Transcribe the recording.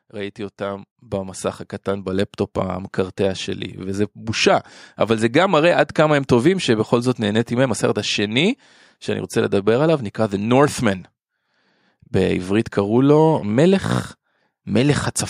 ראיתי אותם במסך הקטן בלפטופ המקרטע שלי וזה בושה אבל זה גם מראה עד כמה הם טובים שבכל זאת נהניתי מהם הסרט השני שאני רוצה לדבר עליו נקרא The Northman. בעברית קראו לו מלך מלך